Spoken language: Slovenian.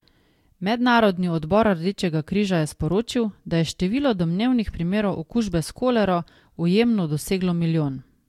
Mednarodni odbor Rdečega križa je sporočil, da je število domnevnih primerov okužbe s kolero v Jemnu doseglo milijon.